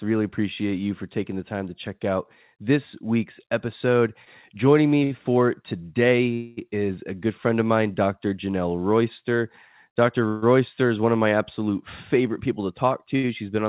Really appreciate you for taking the time to check out this week's episode. Joining me for today is a good friend of mine, Dr. Janell Royster. Dr. Royster is one of my absolute favorite people to talk to. She's been